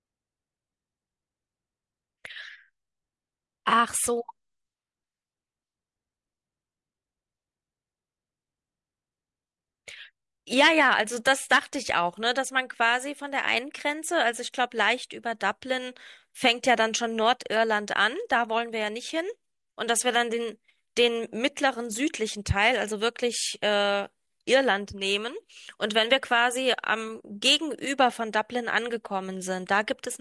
Ach so, Ja, ja, also das dachte ich auch, ne, dass man quasi von der einen Grenze, also ich glaube leicht über Dublin fängt ja dann schon Nordirland an, da wollen wir ja nicht hin und dass wir dann den den mittleren südlichen Teil, also wirklich äh, Irland nehmen und wenn wir quasi am Gegenüber von Dublin angekommen sind, da gibt es